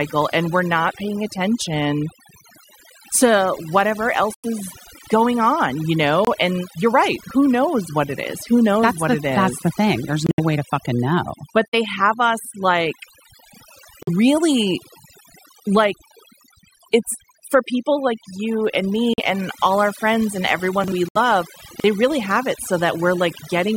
cycle and we're not paying attention to whatever else is going on, you know? And you're right. Who knows what it is? Who knows that's what the, it is? That's the thing. There's way to fucking know. But they have us like really like it's for people like you and me and all our friends and everyone we love, they really have it so that we're like getting